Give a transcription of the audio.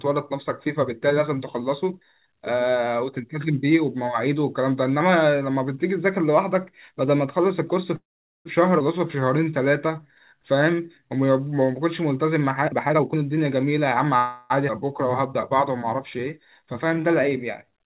بتورط نفسك فيه فبالتالي لازم تخلصه آه وتلتزم بيه وبمواعيده والكلام ده انما لما بتيجي تذاكر لوحدك بدل ما تخلص الكورس في شهر بخلصه في شهرين ثلاثة فاهم وما وما بكونش ملتزم مع ح- بحاجة ويكون الدنيا جميلة يا عم عادي بكرة وهبدأ بعده وما اعرفش ايه ففاهم ده العيب يعني